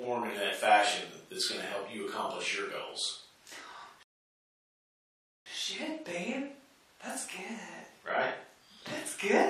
in a fashion that's going to help you accomplish your goals. Shit, babe. That's good. Right? That's good.